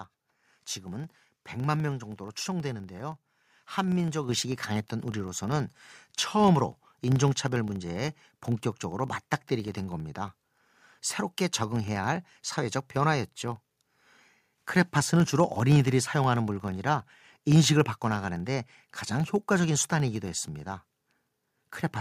지금은 100만 명 정도로 추정되는데요. 한민족 의식이 강했던 우리로서는 처음으로 인종차별 문제에 본격적으로 맞닥뜨리게 된 겁니다. 새롭게 적응해야 할 사회적 변화였죠. 크레파스는 주로 어린이들이 사용하는 물건이라 인식을 바꿔나가는데 가장 효과적인 수단이기도 했습니다. 크레파스